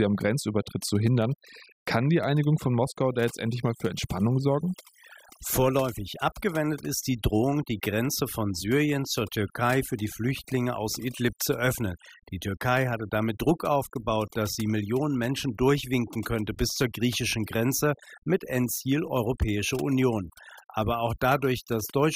am Grenzübertritt zu hindern. Kann die Einigung von Moskau da jetzt endlich mal für Entspannung sorgen? Vorläufig abgewendet ist die Drohung, die Grenze von Syrien zur Türkei für die Flüchtlinge aus Idlib zu öffnen. Die Türkei hatte damit Druck aufgebaut, dass sie Millionen Menschen durchwinken könnte bis zur griechischen Grenze mit Endziel Europäische Union. Aber auch dadurch, dass